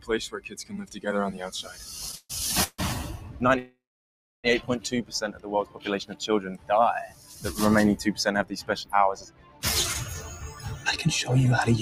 place where kids can live together on the outside. 98.2% of the world's population of children die. The remaining 2% have these special powers. I can show you how to